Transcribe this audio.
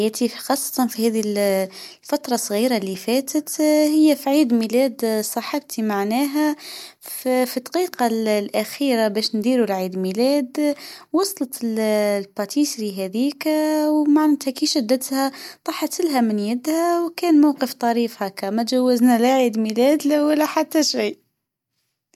حياتي خاصةً في هذه الفتره لصغيره إللي فاتت هي في عيد ميلاد صاحبتي معناها في دقيقة الأخيره بش نديروا العيد ميلاد وصلت الباتيسري هذيك ومعندهكيش ادتها تحطلة من يدها وكان موقف طريف هكا ماتجوزنا العيد الميلاد ولا حتي شوي.